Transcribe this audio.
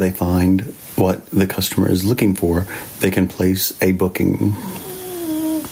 find what the customer is looking for they can place a booking.